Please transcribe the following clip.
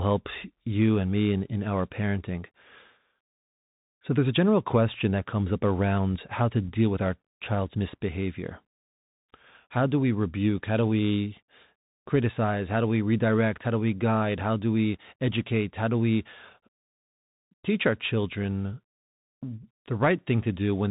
help you and me in, in our parenting. So, there's a general question that comes up around how to deal with our child's misbehavior? How do we rebuke? How do we criticize? How do we redirect? How do we guide? How do we educate? How do we teach our children the right thing to do when